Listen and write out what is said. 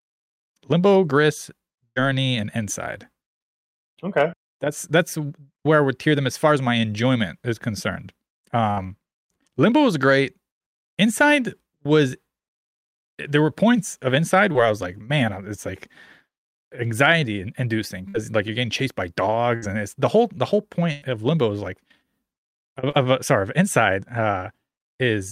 Limbo, Gris, Journey, and Inside. Okay. That's that's where I would tier them as far as my enjoyment is concerned. Um, Limbo was great. Inside was there were points of Inside where I was like, man, it's like anxiety inducing because like you're getting chased by dogs and it's the whole the whole point of Limbo is like of, of uh, sorry of Inside uh, is